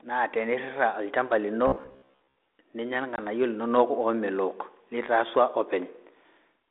naa tenirrirra olchamba lino ninya ilng'anayio linonok omelok litasua openy.